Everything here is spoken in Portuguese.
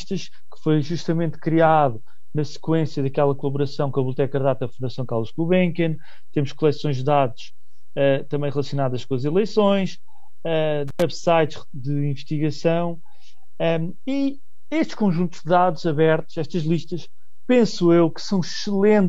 que foi justamente criado na sequência daquela colaboração com a Biblioteca Data da Fundação Carlos Gulbenkian. Temos coleções de dados uh, também relacionadas com as eleições, uh, websites de investigação. Um, ehm, e estes conjuntos de dados abertos, estas listas, penso eu que são excelentes